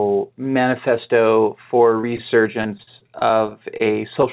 oh, manifesto for resurgence of a social